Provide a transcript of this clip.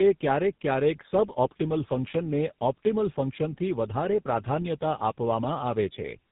ક્યારેક ક્યારેક સબઓપટીમલ ફંક્શનને ઓપટીમલ ફંક્શનથી વધારે પ્રાધાન્યતા આપવામાં આવે છે.